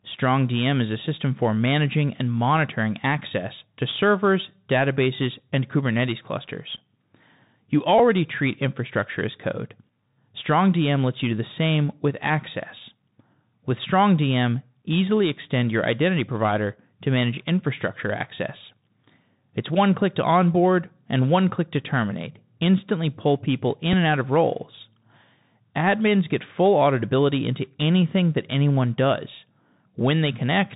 StrongDM is a system for managing and monitoring access to servers, databases, and Kubernetes clusters. You already treat infrastructure as code. StrongDM lets you do the same with access. With StrongDM, easily extend your identity provider to manage infrastructure access. It's one click to onboard and one click to terminate, instantly pull people in and out of roles. Admins get full auditability into anything that anyone does when they connect,